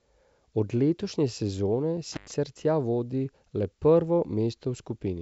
Od letošnje sezone sicer tja vodi le prvo mesto v skupini.